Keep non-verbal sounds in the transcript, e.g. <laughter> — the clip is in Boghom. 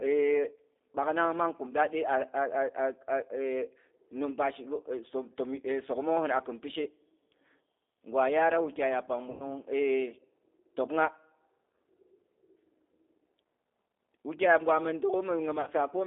ɓaknang mang kum da a a eh num <hesitation> numpas go hin <hesitation> soghomoghogi a kin pishe. Ngwa yara wukya yaab pang mi wuyung eh tokgha. Wukyai yaab ngwa mi dogwu, min nyimasa ko